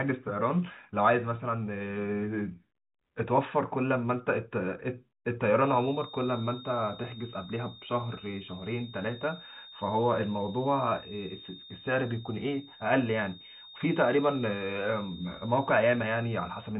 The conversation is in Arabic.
طيران لو عايز مثلا آه، اتوفر كل ما انت الت... الت- الطيران عموما كل ما انت تحجز قبلها بشهر شهرين ثلاثة فهو الموضوع إيه، الس- السعر بيكون ايه اقل يعني في تقريبا آه، موقع ياما يعني على حسب